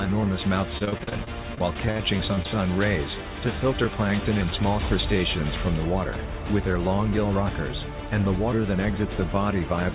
ginormous mouths open, while catching some sun rays, to filter plankton and small crustaceans from the water, with their long gill rakers, and the water then exits the body via the